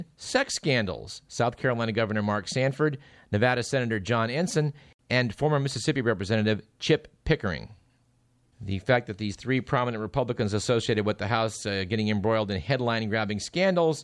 sex scandals. South Carolina Governor Mark Sanford, Nevada Senator John Ensign, and former Mississippi Representative Chip Pickering. The fact that these three prominent Republicans associated with the House uh, getting embroiled in headline grabbing scandals